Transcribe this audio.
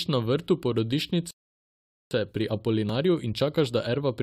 na vrtu porodnišnice Pri Apolinarju in čakaš, da Erva